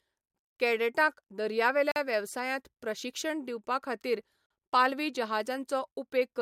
कॅडेटांक दर्यावेल्या वेवसायांत प्रशिक्षण दिवपाखातीर पालवी जहाजांचो उपेग